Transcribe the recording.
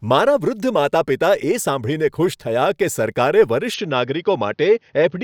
મારા વૃદ્ધ માતા પિતા એ સાંભળીને ખુશ થયા કે સરકારે વરિષ્ઠ નાગરિકો માટે